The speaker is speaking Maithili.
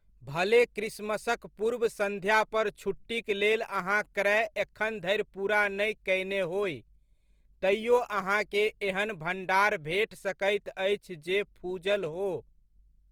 भले क्रिसमसक पूर्व संध्यापर छुट्टीक लेल अहाँ क्रय एखन धरि पूरा नहि कयने होइ, तैओ अहाँकेँ एहन भण्डार भेट सकैत अछि जे फुजल हो।